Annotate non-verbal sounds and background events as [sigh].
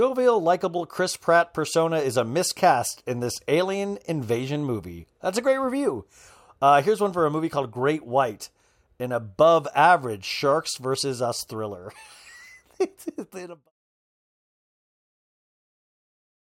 jovial, likable Chris Pratt persona is a miscast in this alien invasion movie. That's a great review. Uh, here's one for a movie called Great White, an above average Sharks versus Us thriller. [laughs] [laughs] an above average. Sometimes they're just average sharks versus us